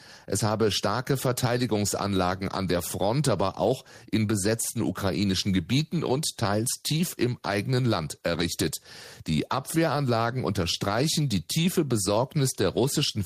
es habe starke Verteidigungsanlagen an der Front, aber auch in besetzten ukrainischen Gebieten und teils tief im eigenen Land errichtet. Die Abwehranlagen unterstreichen die tiefe Besorgnis der russischen